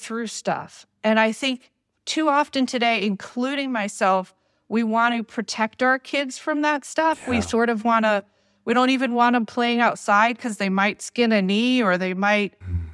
through stuff. And I think too often today, including myself, we want to protect our kids from that stuff. Yeah. We sort of want to, we don't even want them playing outside because they might skin a knee or they might,